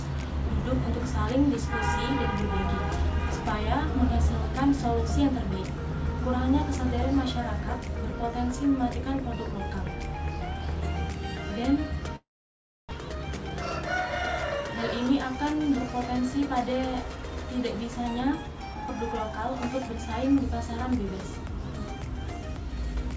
duduk untuk saling diskusi dan berbagi supaya menghasilkan solusi yang terbaik. Kurangnya kesadaran masyarakat berpotensi mematikan produk lokal. Dan hal ini akan berpotensi pada tidak bisanya produk lokal untuk bersaing di pasaran bebas.